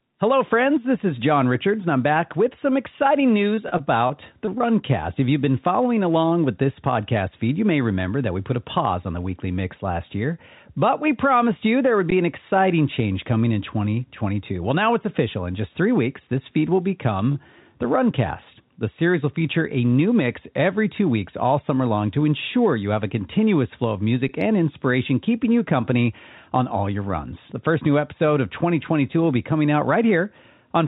Hello, friends. This is John Richards, and I'm back with some exciting news about the Runcast. If you've been following along with this podcast feed, you may remember that we put a pause on the weekly mix last year, but we promised you there would be an exciting change coming in 2022. Well, now it's official. In just three weeks, this feed will become the Runcast. The series will feature a new mix every two weeks all summer long to ensure you have a continuous flow of music and inspiration keeping you company on all your runs. The first new episode of 2022 will be coming out right here on